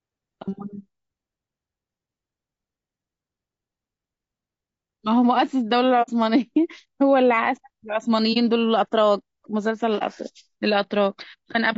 ما هو مؤسس الدولة العثمانية هو اللي عاش العثمانيين دول الاتراك مسلسل الاتراك الاتراك كان